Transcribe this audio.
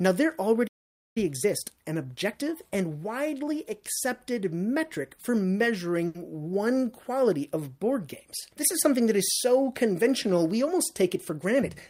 Now, there already exists an objective and widely accepted metric for measuring one quality of board games. This is something that is so conventional we almost take it for granted.